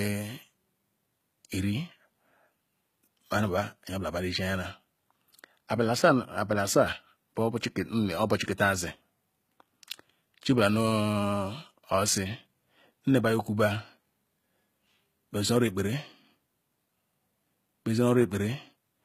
lri manubsh nyen bula nzi-arira Abali asa- abali asa boh bu chicken zi chibola nu osiri nne bah neh oku bah beh ezeh oro- ekpere